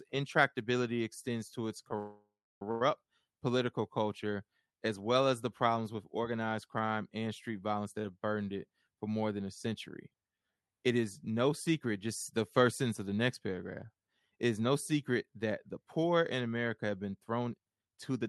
intractability extends to its corrupt political culture, as well as the problems with organized crime and street violence that have burdened it for more than a century. It is no secret, just the first sentence of the next paragraph, it is no secret that the poor in America have been thrown to the